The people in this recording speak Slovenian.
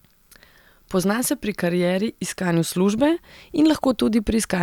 Pozna se pri karieri, iskanju službe, in lahko tudi pri iskanju